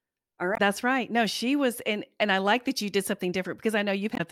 all that's right. No, she was and and I like that you did something different because I know you've death